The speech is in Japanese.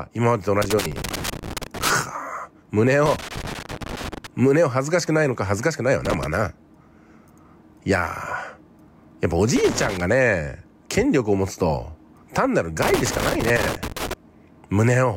今までと同じように。胸を、胸を恥ずかしくないのか恥ずかしくないよな、まあな。いやー、やっぱおじいちゃんがね、権力を持つと、単なる害でしかないね。胸を、